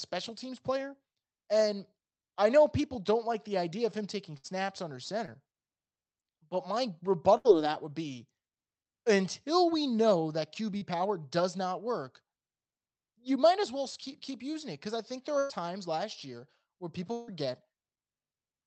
special teams player. And I know people don't like the idea of him taking snaps under center, but my rebuttal to that would be until we know that QB power does not work, you might as well keep, keep using it. Because I think there are times last year where people forget